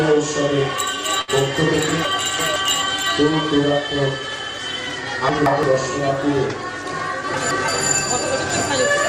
উৎসবে ভক্ত থেকে দূর দূরান্ত আগত দর্শনার্থীদের